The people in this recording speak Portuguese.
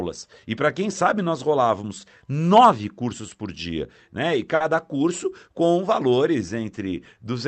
aulas. E para quem sabe, nós rolávamos nove cursos por dia, né? E cada curso com valores entre